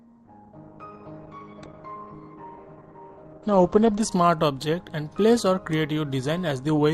Now open up the smart object and place or create your design as the way